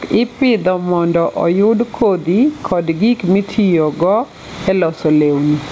ipidho mondo oyud kodhi kod gik mitiyogo e loso lewni.